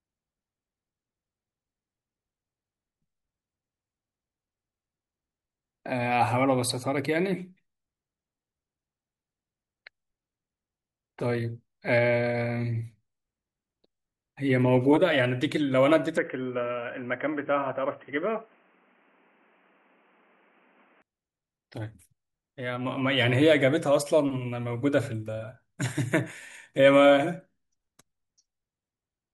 آه، هحاول أبسطها لك يعني طيب آه، هي موجودة يعني أديك ال- لو أنا اديتك ال- المكان بتاعها هتعرف تجيبها؟ طيب هي ما ما- يعني هي إجابتها أصلا موجودة في ال هي ما